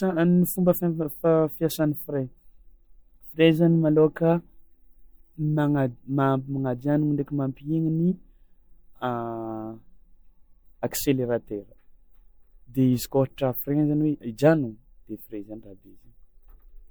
ny fomba fia- f- fa- fiasan'ny frein, frein zany malôhaka magna- ma- magnajanogno ndraiky mampihegny ny akseleratera de izy koa ôhatra frein zany hoe hijanogno de frein zany rabezigny.